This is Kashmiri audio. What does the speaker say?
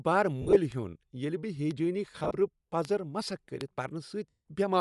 اخبار ملی ہیوٚن ییٚلہ بہٕ ہیجٲنی خبرٕ پزر مسخ کٔرِتھ پرنہ سۭتۍ بیمار